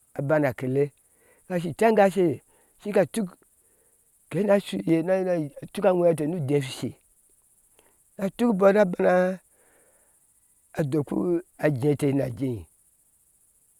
ibana kele kashi tengashe shuka tuk kena shuye nana tuka ŋwete nu dɛshusheh a tuk bɔɔ nabana aç u dɛteh shena jei